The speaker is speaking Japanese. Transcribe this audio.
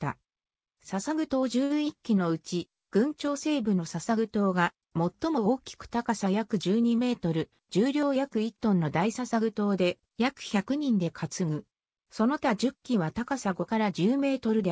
た。笹具島11基のうち、群長西部の笹具島が最も大きく高さ約12メートル、重量約1トンの大笹具島で約100人で担ぐ。その他10機は高さ5から10メートルで